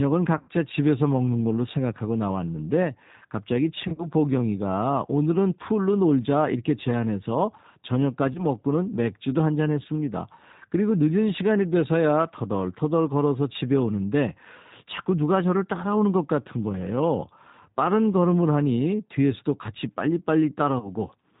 저녁은 각자 집에서 먹는 걸로 생각하고 나왔는데 갑자기 친구 보경이가 오늘은 풀로 놀자 이렇게 제안해서 저녁까지 먹고는 맥주도 한잔 했습니다. 그리고 늦은 시간이 돼서야 터덜터덜 걸어서 집에 오는데 자꾸 누가 저를 따라오는 것 같은 거예요. 빠른 걸음을 하니 뒤에서도 같이 빨리빨리 따라오고